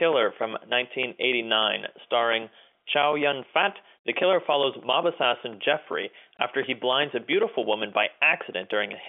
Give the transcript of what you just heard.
Killer from 1989, starring Chow Yun Fat. The killer follows mob assassin Jeffrey after he blinds a beautiful woman by accident during a